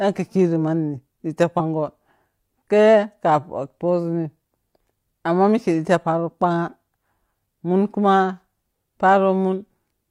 ɗan ka kiri manni dhiti kwamgo khe ka poȝunni amma mike dhih paro kwo nya mankuma paromun